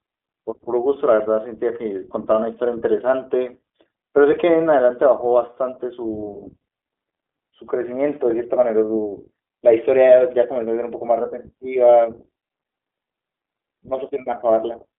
por puro gusto. La verdad sentía que contaba una historia interesante. Pero sé que en adelante bajó bastante su, su crecimiento, de cierta manera. su- la historia ya comenzó a ser un poco más repetitiva. No supieron acabarla.